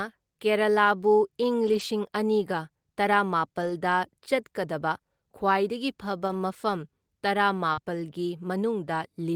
ꯀꯦꯔꯥꯂꯥꯕꯨ ꯏꯪ ꯂꯤꯁꯤꯡ ꯑꯅꯤꯒ ꯇꯔꯥꯃꯥꯄꯜꯗ ꯆꯠꯀꯗꯕ ꯈ꯭ꯋꯥꯏꯗꯒꯤ ꯐꯕ ꯃꯐꯝ ꯇꯔꯥꯃꯥꯄꯜꯒꯤ ꯃꯅꯨꯡꯗ